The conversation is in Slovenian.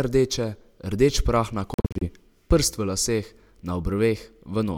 rdeče, rdeč prah na koži, prst v laseh, na obrveh, v